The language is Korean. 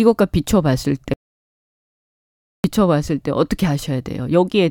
이것과 비춰봤을 때 비춰봤을 때 어떻게 하셔야 돼요? 여기에